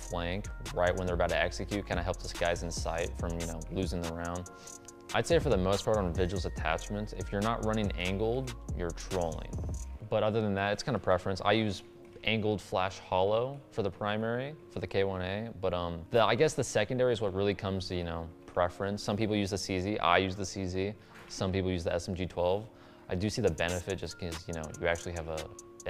flank right when they're about to execute, kind of help this guy's in site from, you know, losing the round. I'd say for the most part on Vigil's attachments, if you're not running angled, you're trolling. But other than that, it's kind of preference. I use angled flash hollow for the primary, for the K1A, but um, the, I guess the secondary is what really comes to, you know, preference. Some people use the CZ, I use the CZ. Some people use the SMG12. I do see the benefit just because, you know, you actually have a,